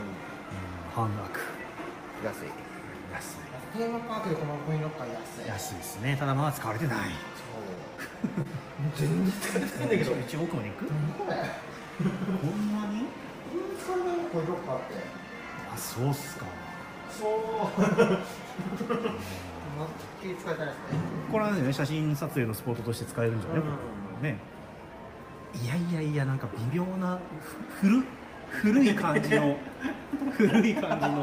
半額安い安いテーマパークでこのコインロッカー安い安いですねただまだ使われてないそう全然使われてないんだけど一応 奥まで行くこれこんなにこんな使わないコインロッカーってあそうっすかそう使たいですねこれはね写真撮影のスポットとして使えるんじゃない、ねいやいやいやなんか微妙な古っ 古い感じの古い感じの